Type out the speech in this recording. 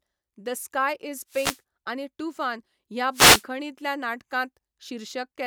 'the sky is pink' आनी 'टूफान' ह्या बंदखणींतल्या नाटकांत शीर्षक